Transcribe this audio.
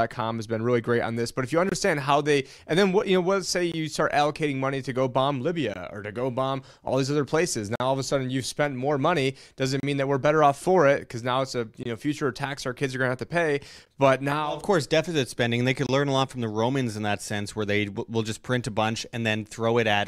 has been really great on this. But if you understand how they and then what you know, what say you start allocating money to go bomb Libya or to go bomb all these other places. Now all of a sudden you've spent more money. Doesn't mean that we're better off for it because now it's a you know future tax our kids are going to have to pay. But now well, of course deficit spending. They could learn a lot from the Romans in that sense, where they w- will just print a bunch and then throw it at